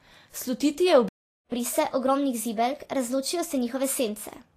Slutiti je obrise ogromnih zibelk, razločijo se njihove sence.